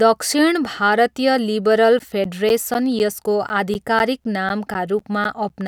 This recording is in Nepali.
दक्षिण भारतीय लिबरल फेडरेसन यसको आधिकारिक नामका रूपमा